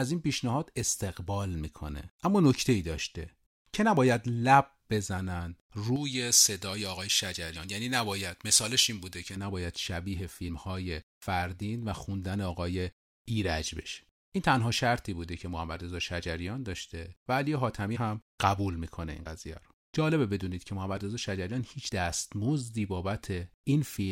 از این پیشنهاد استقبال میکنه اما نکته ای داشته که نباید لب بزنن روی صدای آقای شجریان یعنی نباید مثالش این بوده که نباید شبیه فیلم های فردین و خوندن آقای ایرج بشه این تنها شرطی بوده که محمد رضا شجریان داشته و علی حاتمی هم قبول میکنه این قضیه رو جالبه بدونید که محمد رضا شجریان هیچ دستمزدی بابت این فیلم